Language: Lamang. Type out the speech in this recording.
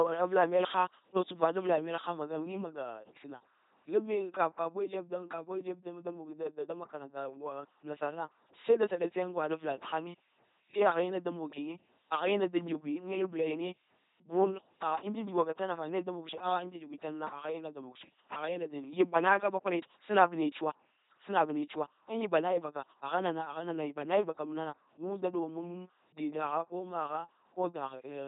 war avla melha, ɗots gwaɗ avla melha, maga-m-ma ga t' slna labi kabuwi dzeb daŋ kabuwi dzeb daŋ da makaranta nasar na se datsa-ɗatsa yiŋ gwaɗ avla tahaŋe eh aha inna da mog yini, aha inna da ndzug yin, labla yiŋe gi a ŋ ndzab-ndzug gwa ta na ta ne da mog ce, ah vita ndzab-ndzuga ta nana aha inna da mog ce, aha ina yibana ka pakwaneɗe sna ba nece wa snab nece wa ŋ yibana-yibaka aha nana, aha nana, yiba-na-yibaka mna na gu da ɗoo mn dida ha, ko maha, ko daha a